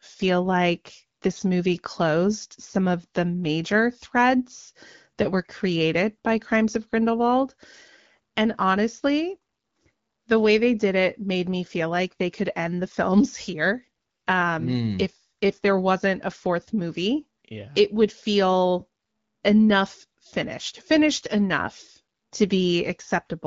feel like this movie closed some of the major threads that were created by Crimes of Grindelwald. And honestly, the way they did it made me feel like they could end the films here. Um, mm. If if there wasn't a fourth movie, yeah. it would feel enough finished, finished enough to be acceptable